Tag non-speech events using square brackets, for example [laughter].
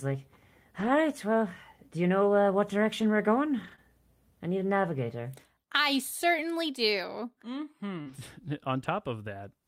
like all right, well, do you know uh, what direction we're going? I need a navigator. I certainly do. Mm-hmm. [laughs] On top of that,